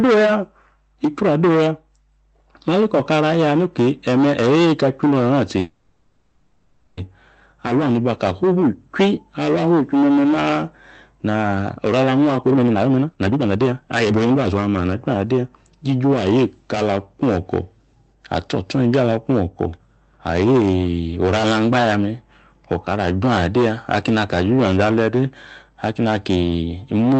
adowu ya, ichwru adowu ya. Mali ko̱ okara ya ni akey eeyi me̱ eeyi yeeya eka chwi noru ana tsi. Alua nibu ka fofiichwi alua ofofiichwi me̱me̱ oru ala nua kori me̱ nena ayo me̱ na. Na joju yanze adeya. Ali yiebuo nendaa isuama na juanze̱ adeya. Ijiji waa ayo eka ala oko̱, atsotsoneje ala kung oko. Ayo oru ala angba yame. Okara ajuanze̱ adeya, akeni akeni ka ju zenze ade ale, akeni aki mwi